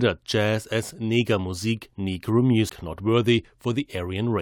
jazz as Negermusik, Negro music, not worthy for the Aryan